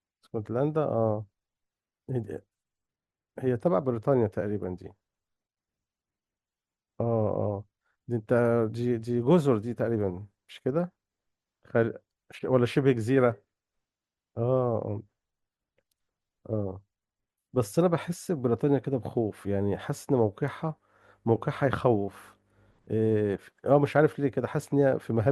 اسكتلندا اه هي تبع بريطانيا تقريبا دي اه اه دي انت دي دي جزر دي تقريبا مش كده خل... ش- ولا شبه جزيرة اه اه آه. بس انا بحس بريطانيا كده بخوف يعني حاسس ان موقعها موقعها يخوف إيه، ف- اه مش عارف ليه كده حاسس ان هي في مهب